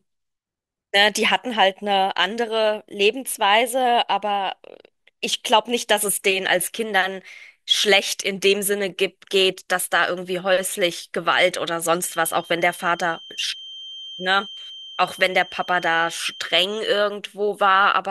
Ne, die hatten halt eine andere Lebensweise, aber ich glaube nicht, dass es denen als Kindern schlecht in dem Sinne gibt, geht, dass da irgendwie häuslich Gewalt oder sonst was, auch wenn der Vater, sch- ne, auch wenn der Papa da streng irgendwo war, aber